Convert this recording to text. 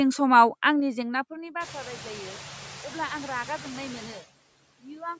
समाव आंनि जेंनाफोरनि बाथ्रा रायज्लायो अब्ला आं रागा जोंनाय मोनो। बियो